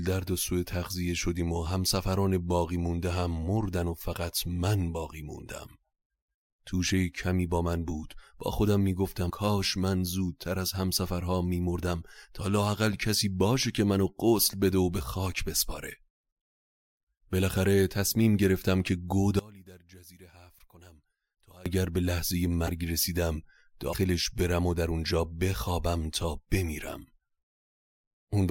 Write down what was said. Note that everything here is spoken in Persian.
و سوء تغذیه شدیم و همسفران باقی مونده هم مردن و فقط من باقی موندم توشه کمی با من بود با خودم میگفتم کاش من زودتر از همسفرها میمردم تا لاقل کسی باشه که منو قسل بده و به خاک بسپاره بالاخره تصمیم گرفتم که گودالی در جزیره حفر کنم تا اگر به لحظه مرگ رسیدم داخلش برم و در اونجا بخوابم تا بمیرم اون